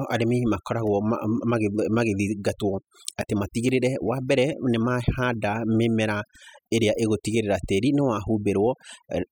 arĩmi makoragwo magĩthingatwo atĩ matigĩrĩre, wa mbere nĩ mahanda mĩmera ĩrĩa ĩgũtigĩrĩra tĩĩri nĩ wahumbĩrwo.